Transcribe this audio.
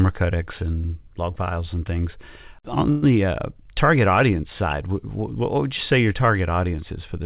codecs and log files and things. On the uh, target audience side, w- w- what would you say your target audience is for the